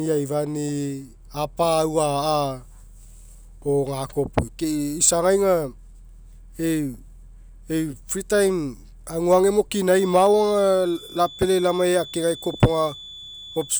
aifoni'i apa'au a'a o gahoc iopoi. Ke isagai aga eu eu- free time eu aguagemo